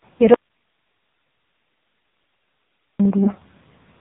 Eitobira inamurua